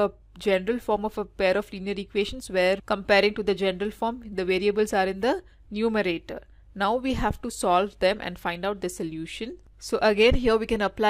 a general form of a pair of linear equations where comparing to the general form, the variables are in the numerator. Now we have to solve them and find out the solution. So again here we can apply